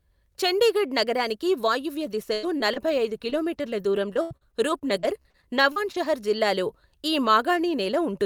చండీగఢ్ నగరానికి వాయువ్య దిశలో నలభై ఐదు కిలోమీటర్ల దూరంలో రూప్నగర్, నవాన్షహర్ జిల్లాల్లో ఈ మాగాణినేల